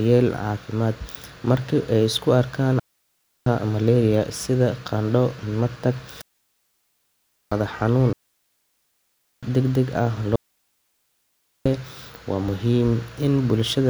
daryeel caafimaad marka ay isku arkaan malaria sida qandho, matag, madax xanuun, degdeg ah kale, waa muhiim in bulshada